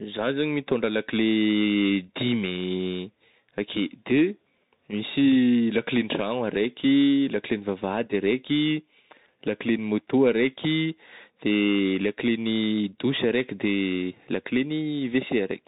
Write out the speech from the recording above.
Zah zany mitôndra lakle eh dimy ih, akeo de misy lakle an-tragno araiky, lakle ny vavahady araiky, lakle ang'ny môtô araiky, de lakle agn'ny dosy araiky de lakle agn'ny WC araiky.